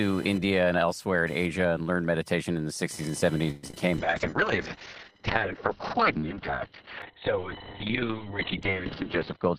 to India and elsewhere in Asia and learned meditation in the 60s and 70s and came back and really have had a, quite an impact. So it, you, Richie Davidson, Joseph Goldstein,